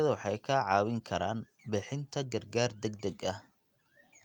waxay kaa caawin karaan bixinta gargaar degdeg ah.